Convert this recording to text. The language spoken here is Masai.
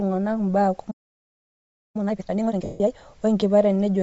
ilntung'ana kumo imbaa torok naipira, neing'or enkitambi ai oe nkipara nejo